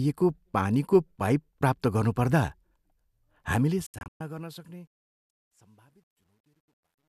बनाइएको पानीको पाइप प्राप्त गर्नुपर्दा हामीले सामना गर्न सक्ने सम्भावित चुनौतिहरूको बारेमा